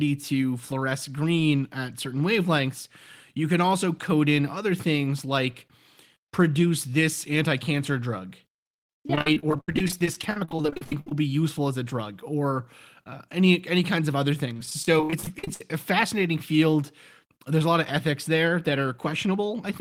to fluoresce green at certain wavelengths, you can also code in other things like produce this anti-cancer drug, yeah. right? Or produce this chemical that we think will be useful as a drug, or uh, any any kinds of other things. So it's it's a fascinating field. There's a lot of ethics there that are questionable. I